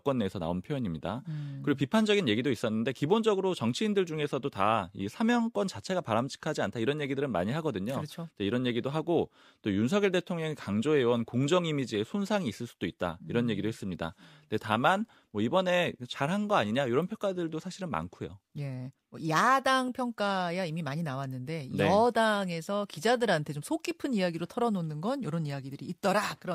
여권 내에서 나온 표현입니다. 음. 그리고 비판적인 얘기도 있었는데 기본적으로 정치인들 중에서도 다 이 사면권 자체가 바람직하지 않다 이런 얘기들은 많이 하거든요. 그렇죠. 이런 얘기 얘기도 하고 또 윤석열 대통령이 강조해온 공정 이미지에 손상이 있을 수도 있다 이런 음. 얘기도 했습니다. 근데 다만 뭐 이번에 잘한 거 아니냐 이런 평가들도 사실은 많고요. 예. 뭐 야당 평가야 이미 많이 나왔는데 네. 여당에서 기자들한테 좀 속 깊은 이야기로 털어놓는 건 이런 이야기들이 있더라 그런